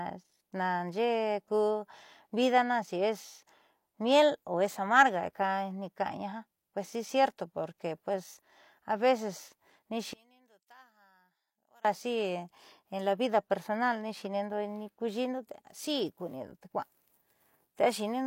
na'axee ku vidana si es miel o es amarga mika'ana jiaa pues si es cierto porque pues a veces niixi'inindo taja hora si en la vida personal ni xi'iniindo kuxi'indo si ni kuunde te kua'ande axiinindo